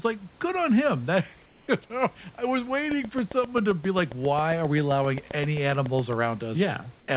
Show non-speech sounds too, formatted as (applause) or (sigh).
like, good on him. (laughs) That, you know, I was waiting for someone to be like, why are we allowing any animals around us yeah.